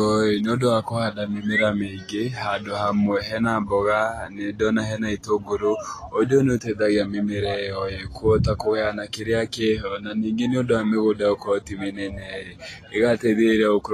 ĩ, nĩ ũndũ wa kũhanda mĩmera mĩingĩ handũ hamwe hena mboga, nĩndona hena itũngũrũ. Ũndũ ũyũ nĩũteithagia mĩmera ĩyo kũhota kũgayana kĩrĩa kĩho. Na ningĩ nĩundũ wa mĩgũnda gũkorwo ti mĩnene ĩ, ĩgateĩthĩrĩria gũkorwo